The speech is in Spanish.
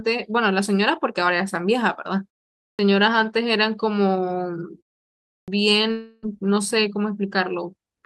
antes, bueno, las señoras porque ahora ya están viejas, ¿verdad? señoras antes eran como bien, no sé cómo explicarlo,